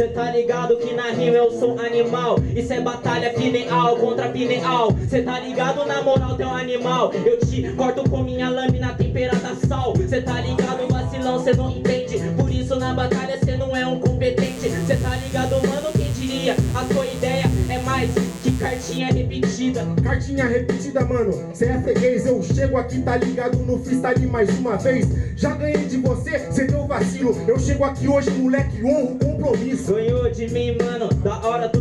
tá ligado que na rima eu sou animal Isso é batalha pineal contra pineal Cê tá ligado na moral, teu animal Eu te corto com minha lâmina temperada sal Cê tá ligado, vacilão, cê não entende Por isso na batalha cê não é um competente Cê tá ligado, mano, quem diria? A sua cartinha repetida. Cartinha repetida, mano. Cê é freguês, eu chego aqui, tá ligado no freestyle mais uma vez. Já ganhei de você, cê deu vacilo. Eu chego aqui hoje, moleque, honro o compromisso. Ganhou de mim, mano. Da hora tu